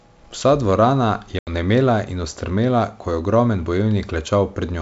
Vsa dvorana je onemela in ostrmela, ko je ogromen bojevnik klečal pred